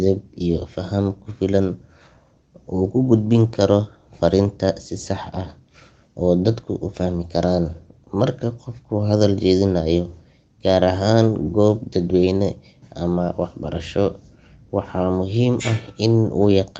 edeb iyo faham ku filan oo uu ku gudbin karo fariinta si sax ah oo dadku u fahmi karaan. Marka qofku hadal jeedinayo, gaar ahaan goob dadweyne ama waxbarasho, waxaa muhiim ah in uu